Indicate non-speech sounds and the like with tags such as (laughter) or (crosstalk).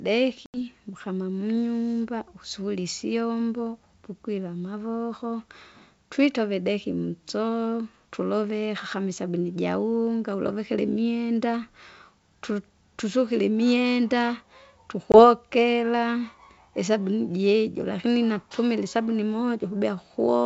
ideki ukama munyumba usuvule isyombo pukwira amavoko twitove ideki mtsoo, tulovika hma isabuni jaunga ulovekere imyenda. Tu- tusukire imwenda (noise) tukokera (noise) isabuni jijo lakini natumila isabu moja ukubea kukuoka,